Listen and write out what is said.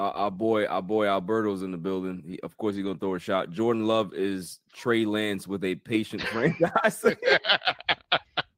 our, our boy, our boy Alberto's in the building. He, of course, he's gonna throw a shot. Jordan Love is Trey Lance with a patient franchise.